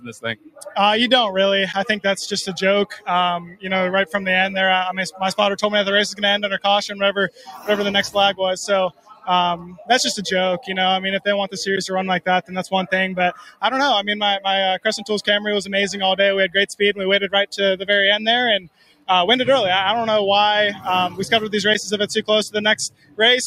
in this thing? Uh, you don't really. I think that's just a joke. Um, you know, right from the end there, I, mean, my spotter told me that the race is going to end under caution, whatever, whatever the next flag was. So um, that's just a joke. You know, I mean, if they want the series to run like that, then that's one thing. But I don't know. I mean, my, my uh, Crescent Tools Camry was amazing all day. We had great speed, and we waited right to the very end there and uh, winded early. I, I don't know why um, we scheduled these races if it's too close to the next race,